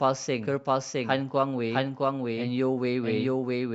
Kirpal Singh Han Guangwei and Yeo Wei